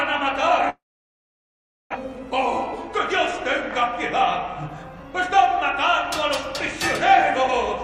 a matarnos! ¡Oh, que Dios tenga piedad! Pues ¡Están matando a los prisioneros!